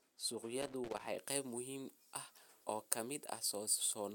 Suuqyadu waa qayb muhiim ah oo ka mid ah soo